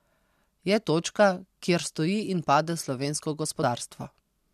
Je točka, kjer stoji in pade slovensko gospodarstvo.